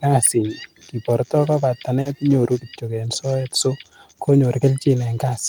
kasinyin kiborto kobaten nyoru kityok en soet so konyor kelchin en kasinyin.